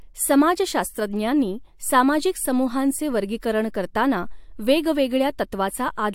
समाजशास्त्रज्ञांनी सामाजिक समूहांचे वर्गीकरण करताना वेगवेगळया तत्त्वाचा